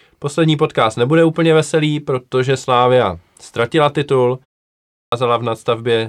Poslední podcast nebude úplně veselý, protože Slávia ztratila titul, nedokázala v nadstavbě